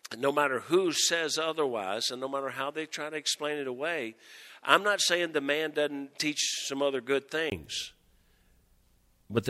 no matter who says otherwise, and no matter how they try to explain it away, I'm not saying the man doesn't teach some other good things, but